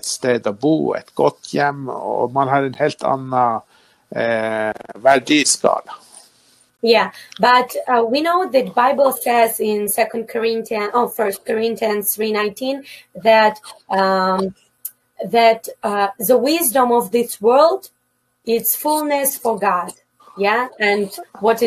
sted å bo, et godt hjem. Og man har en helt annen eh, verdiskala. Yeah, but uh, we know that Bible says in Second Corinthians, oh, First Corinthians three nineteen, that um, that uh, the wisdom of this world, its fullness for God. Yeah, and what